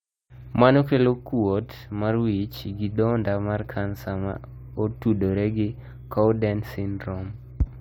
Mano kelo kuot mar wich gi dondo mar kansa ma otudore gi Cowden syndrome.